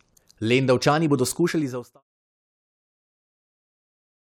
Lendavčani bodo skušali zaustaviti niz treh zaporednih remijev.